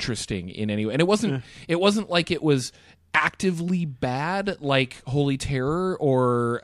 interesting in any way. And it wasn't it wasn't like it was actively bad, like Holy Terror or